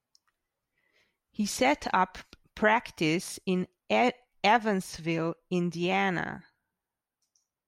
He set up practice in Evansville, Indiana.